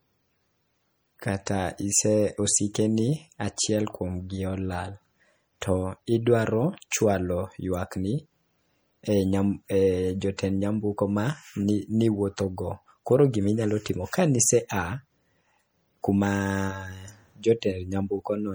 kata ise osike ni achiel kuom gi olal to idwaro chwalo ywak ne nyambu e jotend nyamburko mani wuotho go .Koro giminyalo timo kani se a kuma jotend nyamburko ne